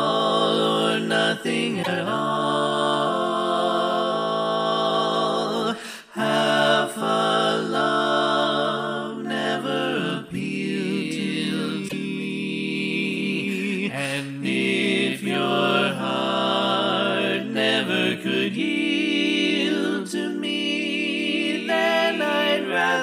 or nothing at all. Half a love never appealed me. And if your heart never could yield to me, then I'd